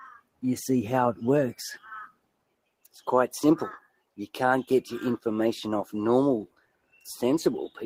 you see how it works. It's quite simple. You can't get your information off normal, sensible